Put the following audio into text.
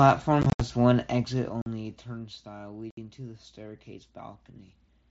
platform has one exit-only turnstile leading to the staircase balcony.